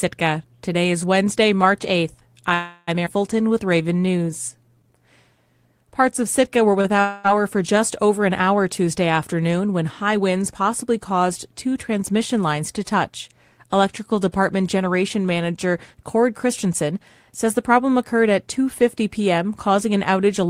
Sitka. Today is Wednesday, March 8th. I'm Aaron Fulton with Raven News. Parts of Sitka were without power for just over an hour Tuesday afternoon when high winds possibly caused two transmission lines to touch. Electrical Department Generation Manager Cord Christensen says the problem occurred at 2:50 p.m., causing an outage